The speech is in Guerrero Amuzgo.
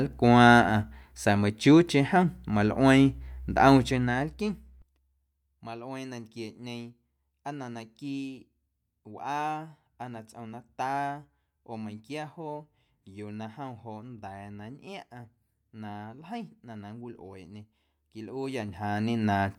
nlcwaaⁿꞌaⁿ sa̱a̱ meichiuucheⁿ jom malꞌueⁿ ntꞌomcheⁿ na nlqueⁿ malꞌueeⁿ nantquieꞌñeeⁿ aa na naquiiꞌ wꞌaa aa na tsꞌom nataa oo meiⁿnquia joo yuu na jom joꞌ nnda̱a̱ na nntꞌiaⁿꞌaⁿ na nljeiⁿ ꞌnaⁿ na nncwilꞌueeꞌñe quilꞌuuyâ njaaⁿñe na